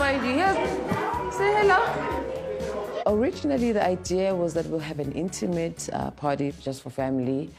find you. Here's Say hello. Originally, the idea was that we'll have an intimate uh, party just for family,